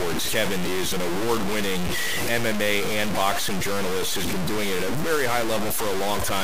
Sports. Kevin is an award-winning MMA and boxing journalist, has been doing it at a very high level for a long time